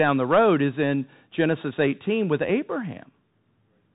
down the road is in Genesis 18 with Abraham.